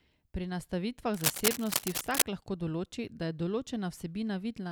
Pri nastavitvah zasebnosti vsak lahko določi, da je določena vsebina vidna